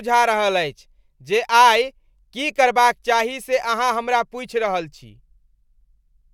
बुझा रहल अछि जे आई की करबाक चाही से अहाँ हमरा पूछि रहल छी!